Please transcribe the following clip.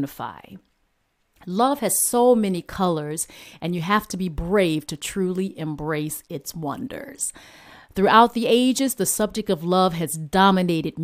unify. Love has so many colors, and you have to be brave to truly embrace its wonders. Throughout the ages, the subject of love has dominated